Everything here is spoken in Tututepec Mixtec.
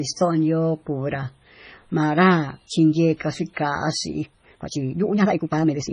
yo'ó purá manrí xiyee kaxii kaxí kuachí yuu ñandaí kupa'a há edicina